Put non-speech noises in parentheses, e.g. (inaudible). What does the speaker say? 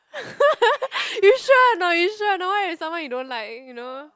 (laughs) you sure or not you sure or not what if someone you don't like you know